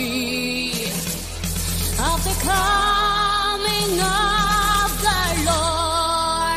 glory of the coming of the Lord.